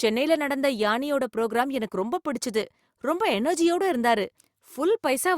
சென்னைல நடந்த யான்னியோட ப்ரோகிராம் எனக்கு ரொம்ப பிடிச்சுது. ரொம்ப எனர்ஜியோட இருந்தாரு, ஃபுல் பைசா